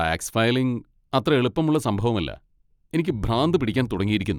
Tax filing അത്ര എളുപ്പമുള്ള സംഭവമല്ല , എനിക്ക് ഭ്രാന്ത് പിടിക്കാൻ തുടങ്ങിയിരിക്കുന്നു!